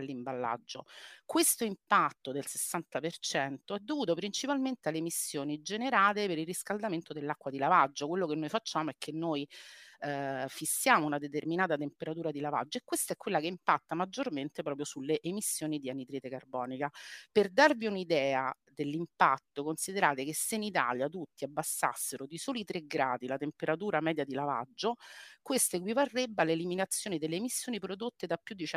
all'imballaggio. Questo impatto del 60% è dovuto principalmente alle emissioni generate per il riscaldamento dell'acqua di lavaggio. Quello che noi facciamo è che noi eh, fissiamo una determinata temperatura di lavaggio e questa è quella che impatta maggiormente proprio sulle emissioni di anidride carbonica. Per darvi un'idea, dell'impatto, considerate che se in Italia tutti abbassassero di soli 3 gradi la temperatura media di lavaggio, questo equivarrebbe all'eliminazione delle emissioni prodotte da più di